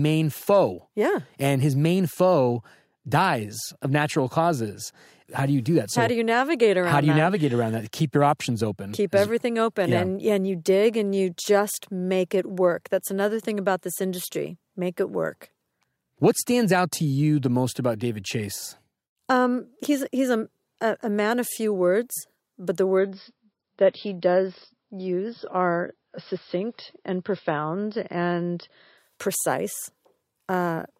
main foe. Yeah. And his main foe dies of natural causes. How do you do that? So how do you navigate around? How do you that? navigate around that? Keep your options open. Keep everything open, yeah. and and you dig and you just make it work. That's another thing about this industry: make it work. What stands out to you the most about David Chase? Um, he's he's a, a a man of few words, but the words that he does use are succinct and profound and precise. Uh,